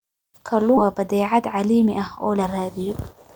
Kalluunku waa badeecad caalami ah oo la raadiyo.